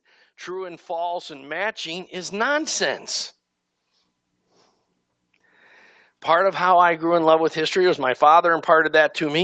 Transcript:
true and false and matching is nonsense part of how I grew in love with history was my father imparted that to me.